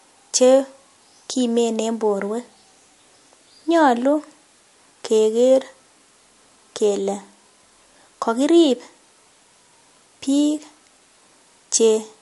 chekimen en borwek. Nyalu keger kele kakirip biik che